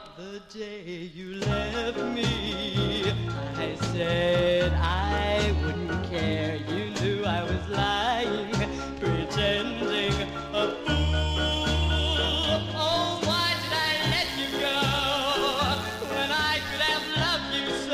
day you left me, I said I.